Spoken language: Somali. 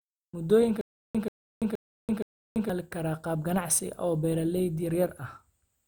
Moodooyinka isticmaali karaa qaab ganacsi oo beeralayda yaryar ah.